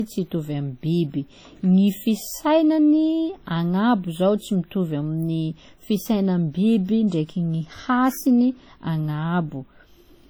tsy hitovy amy biby; gny fisainany agnabo zao tsy mitovy amin'ny fisainam-biby ndreky gny hasiny agnabo.